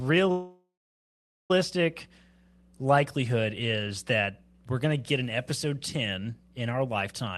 realistic likelihood is that we're going to get an episode 10 in our lifetime